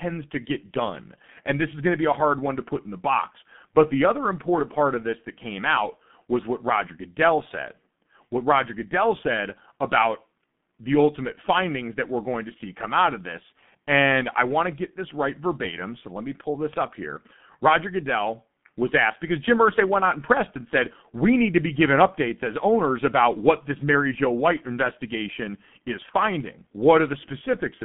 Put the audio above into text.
tends to get done. And this is going to be a hard one to put in the box. But the other important part of this that came out was what Roger Goodell said. What Roger Goodell said about the ultimate findings that we're going to see come out of this. And I want to get this right verbatim, so let me pull this up here. Roger Goodell was asked because Jim Irsay went out and pressed and said, We need to be given updates as owners about what this Mary Jo White investigation is finding. What are the specifics